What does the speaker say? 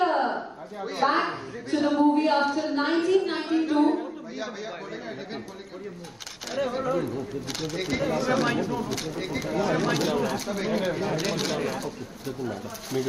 a back to the movie after 1992.